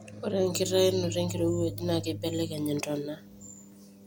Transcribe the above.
ore enkitainoto enkirowuaj naa keibelekeny intona